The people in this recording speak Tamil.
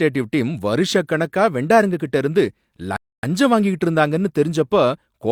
டீம் வருஷக்கணக்கா வெண்டாருங்ககிட்டேந்து லஞ்சம் வாங்கிகிட்டு இருந்தாங்கனு தெரிஞ்சப்போ